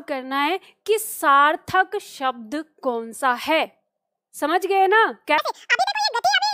करना है कि सार्थक शब्द कौन सा है समझ गए ना कैसे अभी देखो ये गति अभी